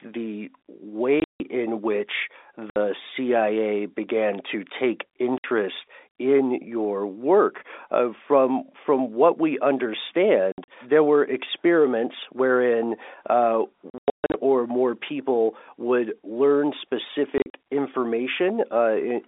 the way in which the CIA began to take interest in your work. Uh, from from what we understand, there were experiments wherein uh, one or more people would learn specific information. Uh, in,